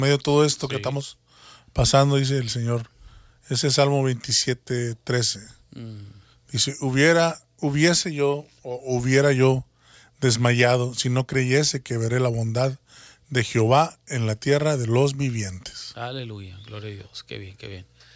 medio de todo esto que estamos pasando, dice el Señor. Ese es Salmo 27, 13 si hubiera, hubiese yo o hubiera yo desmayado si no creyese que veré la bondad de Jehová en la tierra de los vivientes. Aleluya, gloria a Dios, qué bien, qué bien.